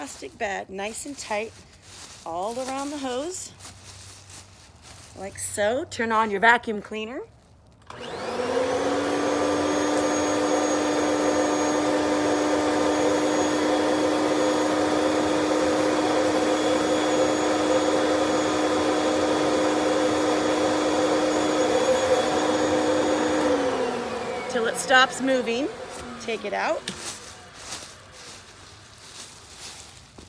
plastic bag nice and tight all around the hose, like so. Turn on your vacuum cleaner. till it stops moving. Take it out.